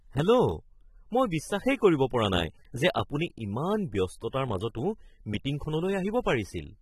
Hello! মই বিশ্বাসেই কৰিব পৰা নাই যে আপুনি ইমান ব্যস্ততাৰ মাজতো মিটিংখনলৈ আহিব পাৰিছিল